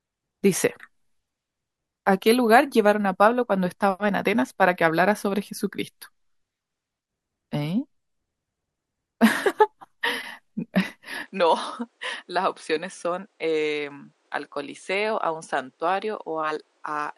Dice, ¿a qué lugar llevaron a Pablo cuando estaba en Atenas para que hablara sobre Jesucristo? ¿Eh? No, las opciones son eh, al Coliseo, a un santuario o al